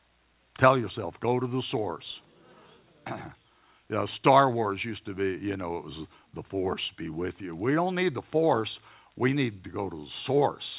Tell yourself, go to the source. you know, Star Wars used to be, you know, it was the force be with you. We don't need the force, we need to go to the source.